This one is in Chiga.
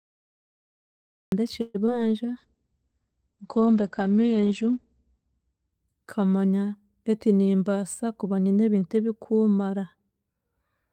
ekibanja nkombekamu enju, nkamanya heti nimbaasa kuba nyine ebintu ebikuumara,